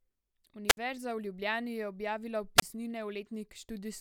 Univerza v Ljubljani je objavila vpisnine v letnik študijskega